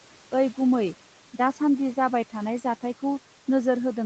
ओइ गुमै, दासान्दि जाबाय थानाय जाथायखौ नोजोर होदोंना